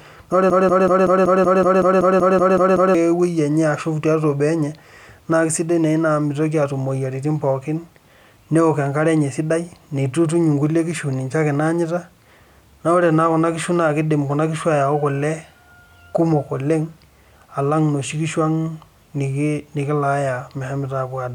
naa ore boo enye naa kisidai naa ina amu mitoki atum imoyiaritin pookin neok enkare esidai naa ore naa kuna kishu naa kidim ayau kule kumok oleng' alang' inoshi kishu ang nikilayaa meshomoita apuo